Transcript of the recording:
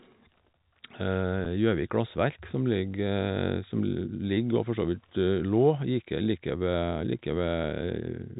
Gjøvik Glassverk, som ligger som ligger, og forsåvidt lå, jike like ved like ved